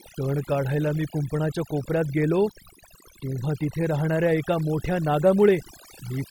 तण काढायला मी कुंपणाच्या कोपऱ्यात गेलो तेव्हा तिथे राहणाऱ्या एका मोठ्या नागामुळे मी